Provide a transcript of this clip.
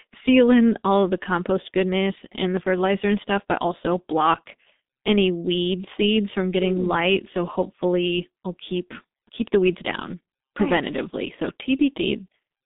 seal in all of the compost goodness and the fertilizer and stuff, but also block any weed seeds from getting mm. light. So hopefully I'll keep keep the weeds down preventatively. Nice. So TBT.